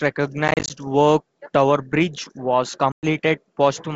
recognised work, Tower Bridge, was completed posthumously.